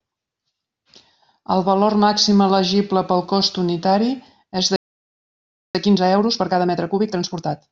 El valor màxim elegible pel cost unitari és de quinze euros per cada metre cúbic transportat.